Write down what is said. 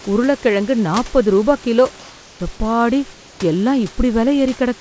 உருள கிழங்கு நாப்பது ரூபா கிலோ, எப்பாடி எல்லாம் இப்படி விலை ஏறி கெடக்கு.